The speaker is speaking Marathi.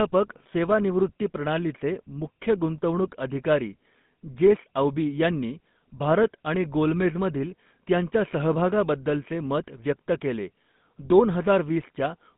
अध्यापक सेवानिवृत्ती प्रणालीचे मुख्य गुंतवणूक अधिकारी जेस औबी यांनी भारत आणि गोलमेज मधील त्यांच्या सहभागाबद्दलचे मत व्यक्त केले, दोन हजार वीसच्या